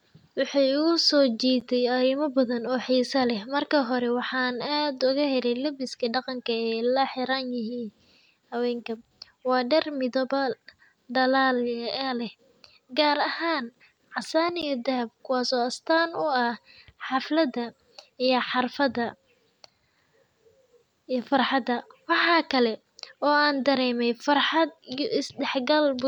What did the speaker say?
iguso jidanaya wax yaba badan oo xisa leh, marka hore waxan aad oga hele labiska iyo daqanka ee la xiran yihin hawenka dar midabal dalal gar ahan casan iyo dahab, waxa kale oo an dareme farxaad iyo isdaxgal